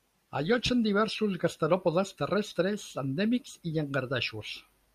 Allotgen diversos gasteròpodes terrestres endèmics i llangardaixos.